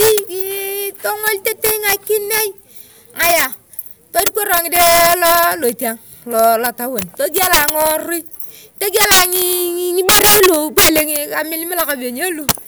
iii tingattei ngakinei nganyaa tonkorae ngide lo taun togielae ngoori togielae ngii borei lobei ngkamililak lube nyo lu